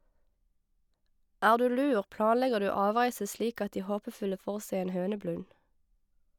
Er du lur, planlegger du avreise slik at de håpefulle får seg en høneblund.